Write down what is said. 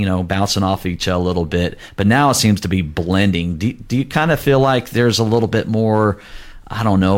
know, bouncing off each other a little bit. But now it seems to be blending. Do, do you kind of feel like there's a little bit more, I don't know,